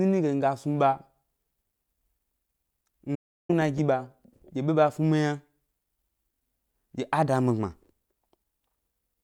nini ge mi ga snu ɓa, mi nuna gi ɓa ɗye ɓe ɓa snu mi yna ɗye a da mi gbma,